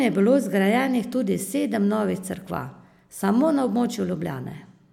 je bilo zgrajenih tudi sedem novih cerkva, samo na območju Ljubljane.